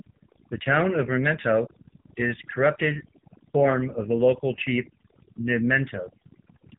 The town of Mermentau is a corrupted form of the local chief "Nementou".